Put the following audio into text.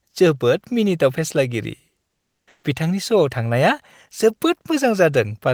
जोबोद मिनिथाव फेस्लागिरि। बिथांनि श'आव थांनाया जोबोद मोजां जादों,